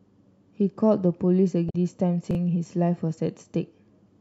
he called the police again this time saying his life was at stake